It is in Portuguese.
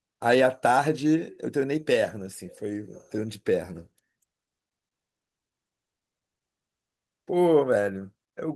Aí à tarde eu treinei perna, assim, foi treino de perna. Pô, velho, eu